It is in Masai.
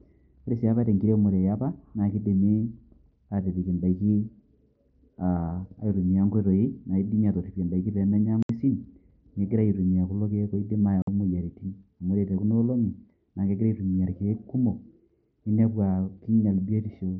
Ore si apa tenkiremore eapa na keidimi atipik idaiki ah aitumia enkoitoi naidimi atorripie idaiki pemenya ng'uesin megirai aitumia kulo keek oidim ayau moyiaritin. Amu Ore tekuna olong'i na kegirai aitumia irkeek kumok ninepu ah kinyal biotisho